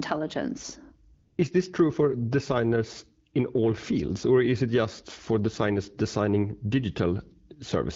intelligence. Is this true for designers in all fields, or is it just for designers designing digital services?